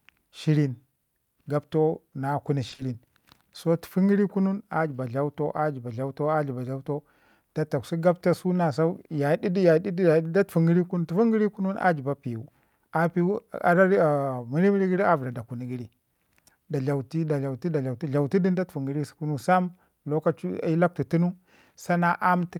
shirin gabtay na kunu shirin, so tufin gəri kunu nin a jəba dlautau a jəba dlautau da takwsi gapta sau na sau yai didu yaididu yaididu da tufin gəri kunu, tufin gəri kun a jəba piwu a piwu mirimiri gəri a jəba vəra da kunu gəri da dlauti da dlauti dlautudu nin da tufin gəri kunu sum lokacu ii lakwtu tun sana aam